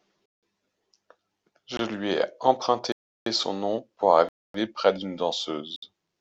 Je lui ai emprunté son nom pour arriver près d’une danseuse…